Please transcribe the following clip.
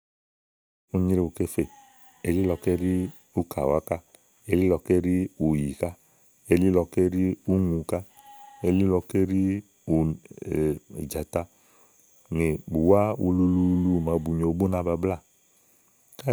ɔku maké úni nyréwu ké fè elílɔké ɖí úkàwáká, elílɔké ɖí ùyì ká elílɔké ɖí ùŋu ká, elílɔké ɖí ùni ìjàtà ni ùwá ululuulu màa bu nyo bú na babláà